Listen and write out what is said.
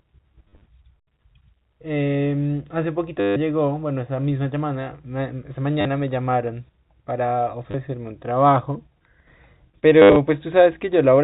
Em, hace poquito llegó, bueno, esa misma llamada, me- esa mañana me llamaron para ofrecerme un trabajo. Pero pues tú sabes que yo